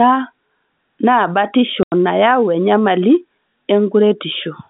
naa batisho nayau enyamali e enkuretisho.